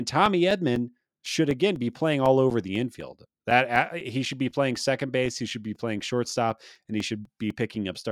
Tommy Edman should again be playing all over the infield. That uh, eh, he should be playing second base, he should be playing shortstop, and he should be picking up